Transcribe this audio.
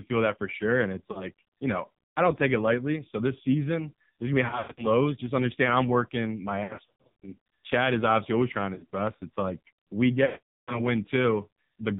feel that for sure. And it's like you know I don't take it lightly. So this season there's gonna be highs and lows. Just understand I'm working my ass off, and Chad is obviously always trying his best. It's like we get win too. The